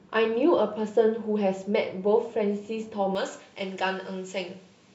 i knew a person who has met both Francis Thomas and Gan Eng Seng